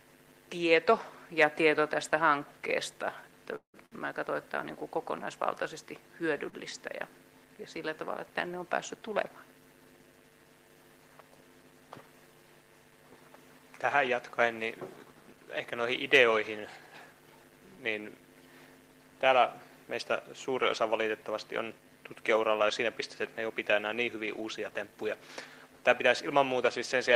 tieto ja tieto tästä hankkeesta. Että mä katsoin, että tämä on niin kuin kokonaisvaltaisesti hyödyllistä ja, ja sillä tavalla, että tänne on päässyt tulemaan. Tähän jatkaen, niin ehkä noihin ideoihin, niin täällä meistä suuri osa valitettavasti on tutkijauralla ja siinä pisteessä, että me ei opita enää niin hyvin uusia temppuja. Tämä pitäisi ilman muuta siis sen sijaan,